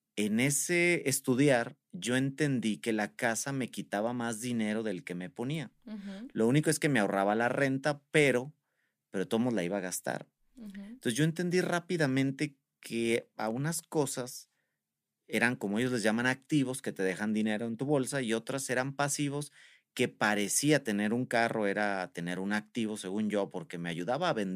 En ese estudiar yo entendí que la casa me quitaba más dinero del que me ponía. Lo único es que me ahorraba la renta, pero, pero todos la iba a gastar. Entonces yo entendí rápidamente que a unas cosas eran, como ellos les llaman, activos que te dejan dinero en tu bolsa y otras eran pasivos que parecía tener un carro era tener un activo, según yo, porque me ayudaba a vender